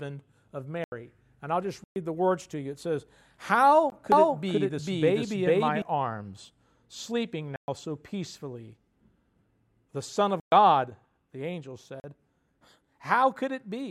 of Mary. And I'll just read the words to you. It says, How could it be this baby in my arms, sleeping now so peacefully? The Son of God the angels said, How could it be?